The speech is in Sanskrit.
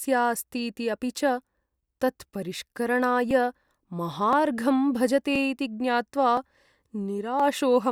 अस्तीति अपि च तत्परिष्करणाय महार्घं भजते इति ज्ञात्वा निराशोऽहम्।